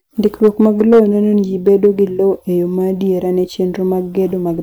Ndikruok mar lowo neno ni ji bedo gi lowo e yo ma adiera ne chenro mag gedo mag